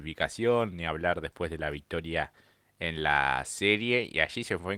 clasificación, ni hablar después de la victoria en la serie, y allí se fue